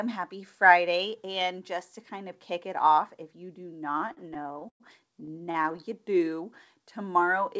Happy Friday. And just to kind of kick it off, if you do not know, now you do. Tomorrow